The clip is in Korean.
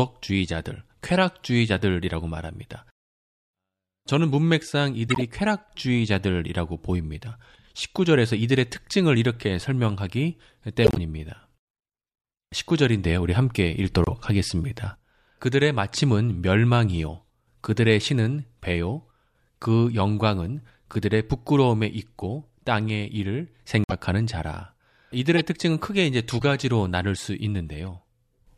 무도덕주의자들, 쾌락주의자들이라고 말합니다. 저는 문맥상 이들이 쾌락주의자들이라고 보입니다. 19절에서 이들의 특징을 이렇게 설명하기 때문입니다. 19절인데요. 우리 함께 읽도록 하겠습니다. 그들의 마침은 멸망이요. 그들의 신은 배요. 그 영광은 그들의 부끄러움에 있고 땅의 일을 생각하는 자라. 이들의 특징은 크게 이제 두 가지로 나눌 수 있는데요.